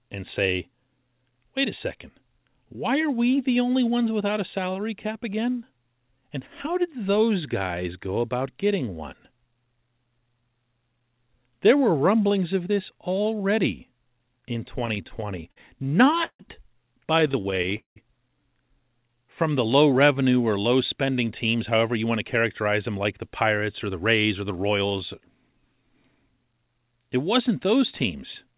and say, wait a second. Why are we the only ones without a salary cap again? And how did those guys go about getting one? There were rumblings of this already in 2020. Not, by the way, from the low revenue or low spending teams, however you want to characterize them, like the Pirates or the Rays or the Royals. It wasn't those teams.